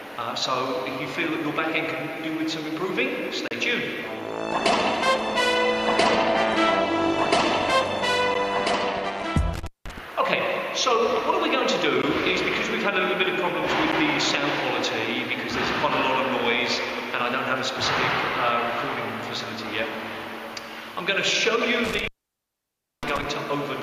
Uh, so if you feel that your backhand can do with some improving, stay tuned. Okay, so what we're going to do is because we've had a little bit of problems with the sound quality because there's quite a lot of noise and I don't have a specific uh, recording facility yet. I'm going to show you to